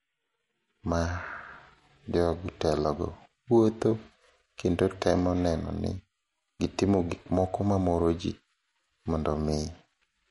majotelogo wuotho kendo temo nenoni gitimo gikmoko mamoro jii mondomi